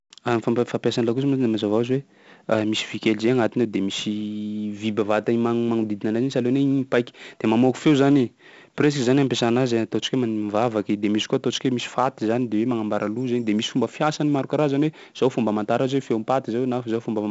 Ah famp- fampiasà lakolosy moa mazava hoazy hoe misy vy kely zay agnatiny ao de misy vy bevata igny magn- magnodidiny anazy sahalan'ny hoe i mipaiky. De mamoaky feo zany i, presque zany ampiasana azy ataontsika hoe mandeha mivavaky, de misy koa ataontsika hoe misy faty zany de hoe magnambara loza igny de misy fomba fiasany maro karazany hoe zao fomba amantara azy hoe feom-paty zao na zao fomba